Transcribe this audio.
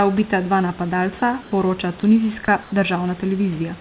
ubita dva napadalca, poroča tunizijska državna televizija.